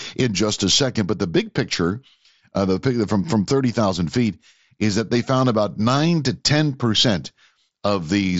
in just a second. But the big picture uh, the picture from from thirty thousand feet is that they found about nine to ten percent of these